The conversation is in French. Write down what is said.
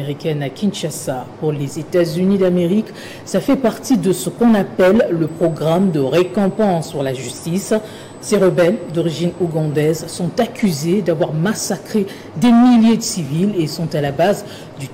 américaine à Kinshasa. Pour les États-Unis d'Amérique, ça fait partie de ce qu'on appelle le programme de récompense pour la justice. Ces rebelles d'origine ougandaise sont accusés d'avoir massacré des milliers de civils et sont à la base du